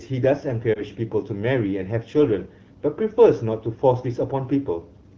he does encourage people to marry and have children but prefers not to force this upon people